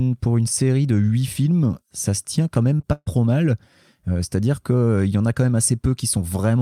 pour une série de 8 films, ça se tient quand même pas trop mal. C'est-à-dire qu'il y en a quand même assez peu qui sont vraiment